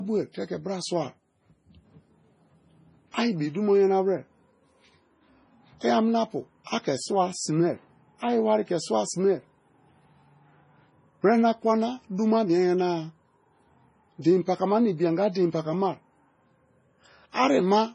bue te̱ ke̱ bra swai, i̱ ibi dumo yanawere iyamina-apu ake̱ suwa simoi, be̱re̱ na akwa na dumo amie yana-a die̱n pakama na ibi-agan a̱ dien pakamai, arima